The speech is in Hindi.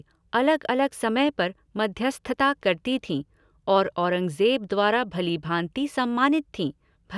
अलग अलग समय पर मध्यस्थता करती थीं और औरंगज़ेब द्वारा भली भाँति सम्मानित थीं,